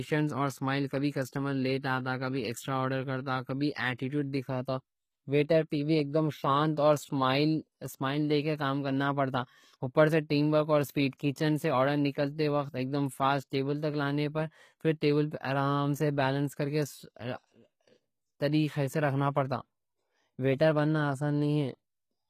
پیشنس یا سمائل۔ کبھی کسٹمر لیٹ آتا، کبھی ایکسٹرا آرڈر کرتا ہے، کبھی ایٹیٹیوڈ دکھاتا ہے ویٹر پہ بھی اکدم شانت اور سمائل لے کے کام کرنا پڑتا۔ اوپر سے ٹیم ورک اور سپیڈ، کیچن سے آرڈر نکلتے وقت اکدم فاسٹ ٹیبل تک لانا۔ پھر ٹیبل پہ آرام سے بیلنس کر کے طریقے سے رکھنا پڑتا۔ ویٹر بننا آسان نہیں ہے۔